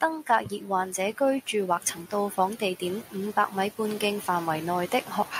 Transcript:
登革熱患者居住或曾到訪地點五百米半徑範圍內的學